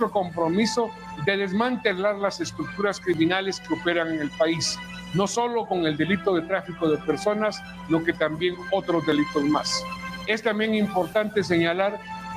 compromiso de desmantelar las estructuras criminales que operan en el país, no solo con el delito de tráfico de personas, sino que también otros delitos más. Es también importante señalar